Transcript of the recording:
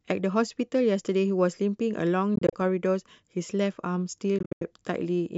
at the hospital yesterday he was limping along the corridors his left arm still wrapped tightly in